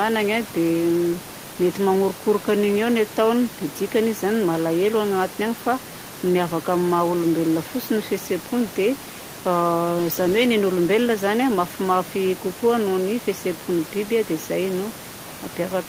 zanany a dia mety manorokoroka an'io eo no ataony dia dikany izy izany malahelo agnatigny agny fa miavaka amin'ny maha-olombelona fotsiny ny fihetsem-pony. Dia a izany hoe ny an'ny olombelona izany a mafimafy kokoa nohon'ny fihetsem-pon'ny biby a. Dia izay no mampiavaka